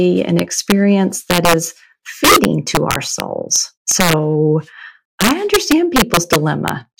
be an experience that is feeding to our souls. So I understand people's dilemma.